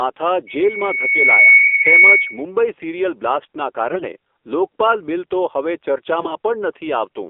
માથા જેલમાં ધકેલાયા, તેમજ મુંબઈ સીરિયલ બ્લાસ્ટના કારણે, લોકપાલ બીલ તો હવે ચર્ચામાં પણ નથી આવતું.